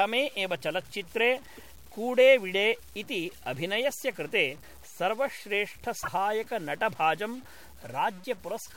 एव चलच्चित्रे कूडेविडे इति अभिनयस्य कृते सर्वश्रेष्ठसहायकनटभाजं राज्यपुरस्कारं